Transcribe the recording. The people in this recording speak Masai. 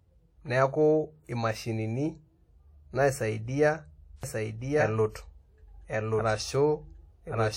neaku imashinini naisaidia elut ashu elo